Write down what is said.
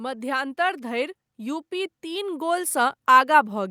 मध्यान्तर धरि, यूपी, तीन गोलसँ आगाँ भऽ गेल।